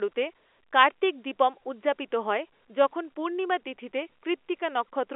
কার্তিক দীপম উদযাপিত হয় যখন পূর্ণিমা তিথিতে কৃত্তিকা নক্ষত্র